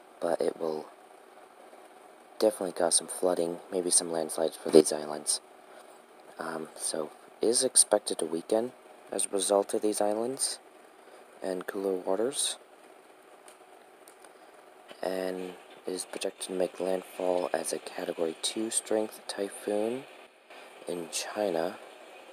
but it will definitely cause some flooding, maybe some landslides for these islands. Um, so, is expected to weaken as a result of these islands and cooler waters, and is projected to make landfall as a Category 2 strength typhoon in China,